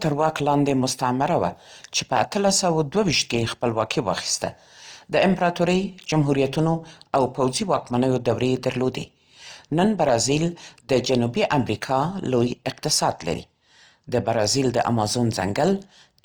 تر واک لاندې مستعمره وه، چې په اتلس سوه او دوه ویشت کې یې خپلواکي واخیسته. د امپراتورۍ، جمهوریتونو او پوځي واکمنیو دورې یې درلودې. نن برازیل د جنوبي امریکا لوی اقتصاد لري. د برازیل د امازون ځنګل،